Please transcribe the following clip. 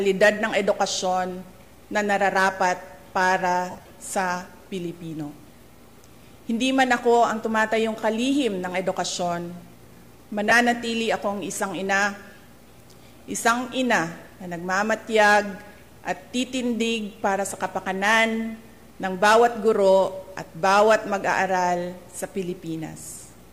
kalidad ng edukasyon na nararapat para sa Pilipino. Hindi man ako ang tumatayong kalihim ng edukasyon, mananatili akong isang ina. Isang ina na nagmamatyag at titindig para sa kapakanan ng bawat guro at bawat mag-aaral sa Pilipinas.